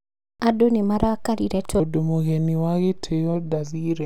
Andũ nĩmarakarire tondũ mũgeni wa gĩtĩo ndathire